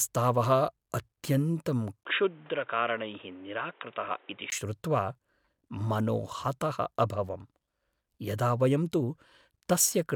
प्रस्तावः अत्यन्तं क्षुद्रकारणैः निराकृतः इति श्रुत्वा मनोहतः अभवं, यदा वयं तु तस्य